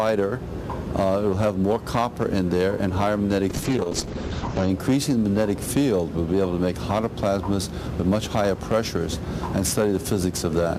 wider, uh, it'll have more copper in there and higher magnetic fields. By increasing the magnetic field, we'll be able to make hotter plasmas with much higher pressures and study the physics of that.